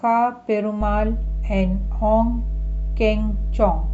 Ka Perumal and Ong Keng